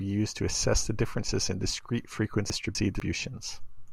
be used to assess the differences in discrete frequency distributions.